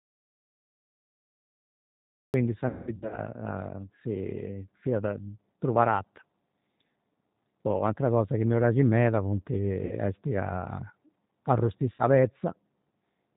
quindi s'anguidda si fiat prus barata. U'atera cosa chi mi praxit meda funt est a arrustì sa petza